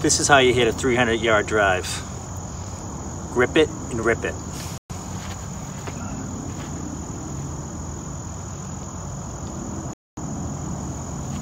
This is how you hit a 300 yard drive. Grip it and rip it.